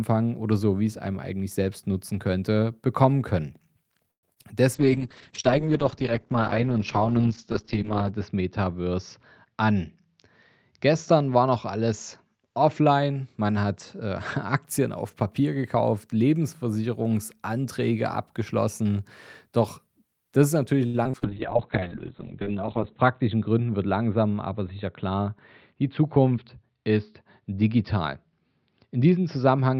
Umfang oder so, wie es einem eigentlich selbst nutzen könnte, bekommen können. Deswegen steigen wir doch direkt mal ein und schauen uns das Thema des Metaverse an. Gestern war noch alles offline, man hat äh, Aktien auf Papier gekauft, Lebensversicherungsanträge abgeschlossen. Doch das ist natürlich langfristig auch keine Lösung, denn auch aus praktischen Gründen wird langsam aber sicher klar, die Zukunft ist digital. In diesem Zusammenhang